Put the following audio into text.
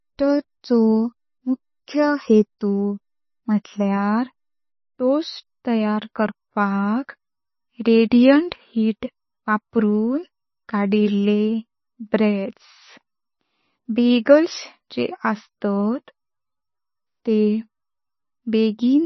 चो मुख्य हेतु म्हुटल्यार टोस्ट तयार करपाक रेडियंट हीट वापरून काडिल्ले ब्रेडस। बॅग्लेस जे अस्तात तेह बगिन